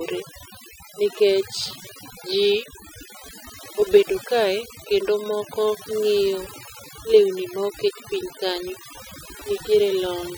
nikech ji obedo kae kendo moko ng'iyo lewni ma oket piny kanyo . Nitiere longe,